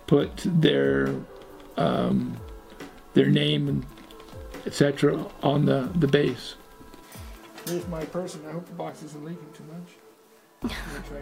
put their um, their name and etc. on the the base. Here's my person. I hope the box isn't leaking too much.